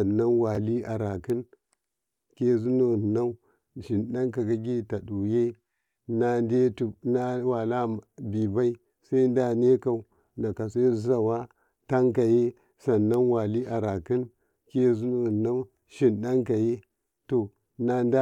sanan wali arakin kezineo hiɗaka ka jitaye nadeto ajino nakasesu sawa takaye sanan wali'arakin kezineo hiɗa kaka jitaye